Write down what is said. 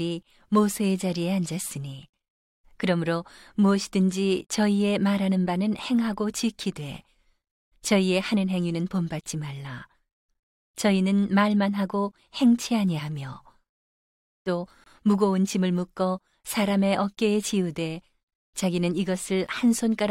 모세의 자리에 앉았으니 그러므로 무엇이든지 저희의 말하는 바는 행하고 지키되 저희의 하는 행위는 본받지 말라 저희는 말만 하고 행치 아니하며 또 무거운 짐을 묶어 사람의 어깨에 지우되 자기는 이것을 한